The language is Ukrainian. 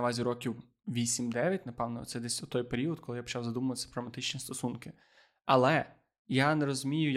увазі років 8-9, напевно, це десь той період, коли я почав задумуватися про романтичні стосунки. Але я не розумію,